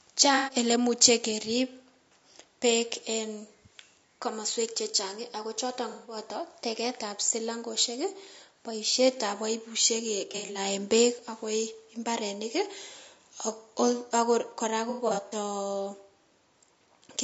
Chang' ilemuche kerip beek en komosuek chechang' ii ago choton teketab silangosiek ii, boisietab baibusiek kelaen beek akoi mbarenik ii ak kora koboto